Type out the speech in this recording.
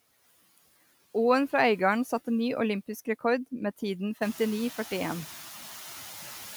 Oen fra Øygarden satte ny olympisk rekord med tiden 59,41.